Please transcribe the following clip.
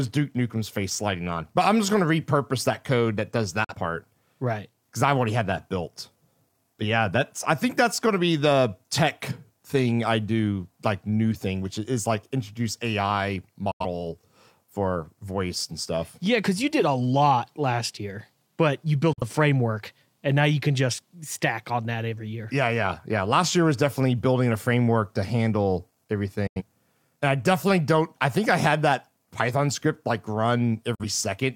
Duke Nukem's face sliding on. But I'm just going to repurpose that code that does that part. Right. Because I've already had that built but yeah, that's I think that's going to be the tech thing I do, like new thing, which is like introduce AI model for voice and stuff. Yeah, because you did a lot last year, but you built the framework and now you can just stack on that every year. Yeah, yeah, yeah. Last year was definitely building a framework to handle everything. And I definitely don't, I think I had that Python script like run every second.